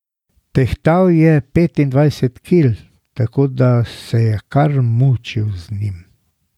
Tehtal je petindvajset kil, tako da se je kar mučil z njim.